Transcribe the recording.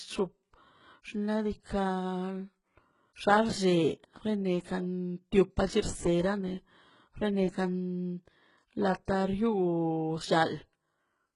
xuu xnaꞌ diikaꞌ xalle rene kantiu palchisup serane rene kan lantaryu shaḻꞌ